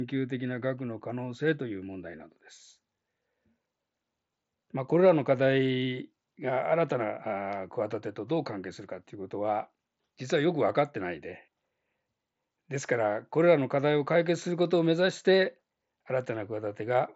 究的な額の可能性という問題などです。まあ、これらの課題が新たな企てとどう関係するかということは実はよく分かってないでですからこれらの課題を解決することを目指して新たな企てが